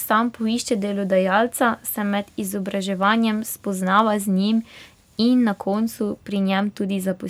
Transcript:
sam poišče delodajalca, se med izobraževanjem spoznava z njim in na koncu pri njem tudi